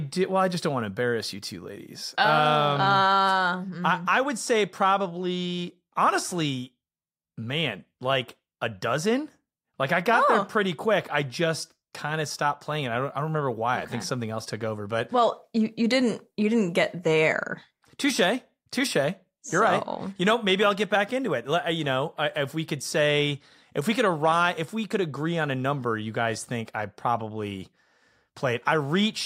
did. Well, I just don't want to embarrass you two ladies. Oh, um, uh, mm. I, mm-hmm. I would say probably, honestly, man, like a dozen. Like I got oh. there pretty quick. I just kind of stopped playing. I don't I don't remember why. Okay. I think something else took over. But well, you you didn't you didn't get there. Touche, touche. You're so. right. You know, maybe I'll get back into it. You know, if we could say if we could arrive if we could agree on a number, you guys think I probably played. I reached.